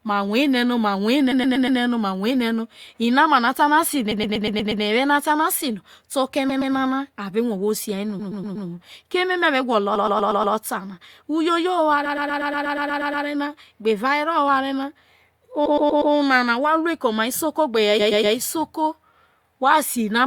ma rue ene no ma ene no ma rue ene no inama no a ta ta na si no gbe ewe no a ta na si no a be rue ohwo sia no ho ko eme me be ta na uyoyo ho oware na gbe evawere ho oware wa si inama